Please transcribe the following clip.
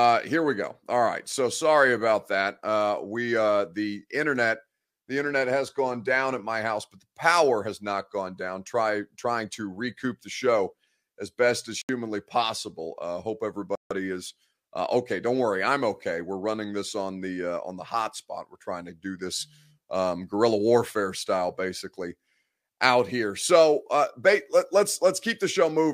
uh, here we go. All right, so sorry about that. Uh, we uh, the internet the internet has gone down at my house, but the power has not gone down. Try trying to recoup the show as best as humanly possible. Uh, hope everybody is uh, okay. Don't worry, I'm okay. We're running this on the uh, on the hotspot. We're trying to do this um, guerrilla warfare style, basically out here. So, uh, bait, let, let's, let's keep the show moving